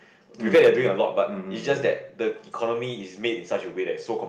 to that they doing a lot but is just that the economy is base in such a way that's so